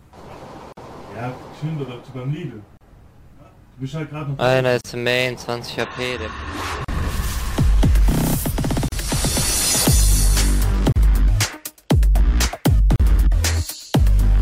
Ja, geschwind oder zu beim Lidl. Du bist halt gerade noch... Einer ist im Main, 20 HP, der...